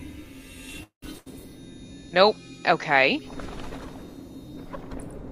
Nope. Okay.